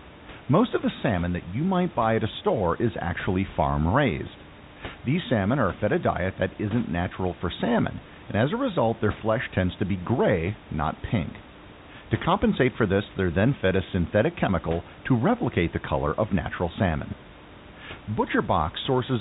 Most of the salmon that you might buy at a store is actually farm raised. These salmon are fed a diet that isn't natural for salmon, and as a result, their flesh tends to be gray, not pink. To compensate for this, they're then fed a synthetic chemical to replicate the color of natural salmon. ButcherBox sources